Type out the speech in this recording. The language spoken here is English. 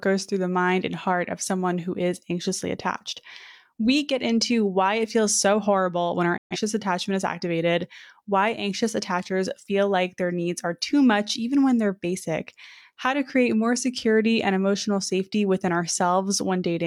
goes through the mind and heart of someone who is anxiously attached. We get into why it feels so horrible when our anxious attachment is activated, why anxious attachers feel like their needs are too much, even when they're basic, how to create more security and emotional safety within ourselves when dating,